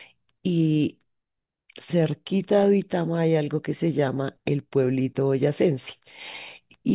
Y Cerquita de Vitama hay algo que se llama el pueblito boyacense. Y